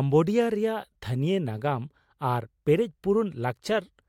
Cambodia ᱨᱮᱭᱟᱜ ᱛᱷᱟᱹᱱᱤᱭᱚ ᱱᱟᱜᱟᱢ ᱟᱨ ᱯᱮᱨᱮᱡᱼᱯᱩᱨᱩᱱ ᱞᱟᱠᱪᱟᱨ